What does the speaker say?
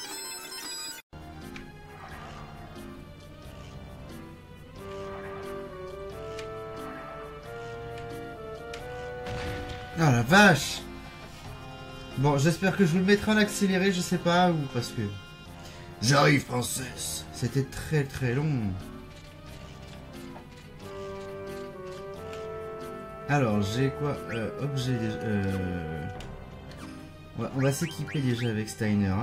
vache Bon, j'espère que je vous le mettrai en accéléré, je sais pas, où, parce que... J'arrive, princesse C'était très très long. Alors, j'ai quoi euh, Hop, j'ai... déjà... Euh, on va s'équiper déjà avec Steiner. Hein.